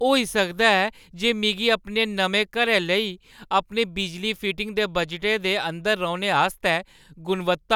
होई सकदा ऐ जे मिगी अपने नमें घरै लेई अपने बिजली फिटिंग दे बजटै दे अंदर रौह्‌ने आस्तै गुणवत्ता